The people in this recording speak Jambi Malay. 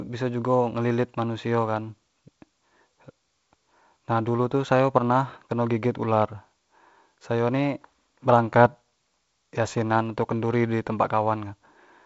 biso jugo melilit manusio kan, nah dulu tu sayo pernah keno gigit ular, sayo ni berangkat ke yasinan atau kenduri di tempat kawan,